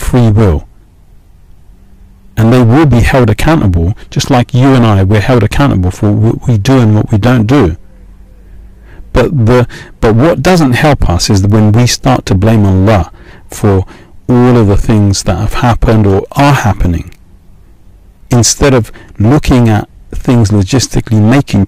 free will. And they will be held accountable, just like you and I, we're held accountable for what we do and what we don't do. But the but what doesn't help us is when we start to blame Allah for all of the things that have happened or are happening instead of looking at things logistically, making